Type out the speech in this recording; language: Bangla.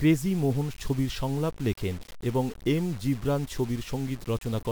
ক্রেজি মোহন, ছবির সংলাপ লেখেন এবং এম জিবরান ছবির সঙ্গীত রচনা